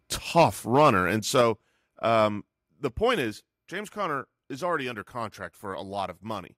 tough runner. And so um, the point is, James Conner is already under contract for a lot of money.